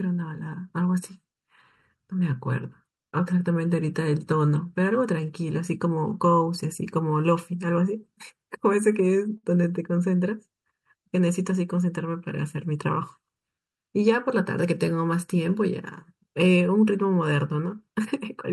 creo una balada. Algo así. No me acuerdo exactamente ahorita el tono. Pero algo tranquilo, así como cozy, así como lofi, algo así. Como ese que es donde te concentras. Que necesito así concentrarme para hacer mi trabajo. Y ya por la tarde que tengo más tiempo, ya eh, un ritmo moderno, ¿no?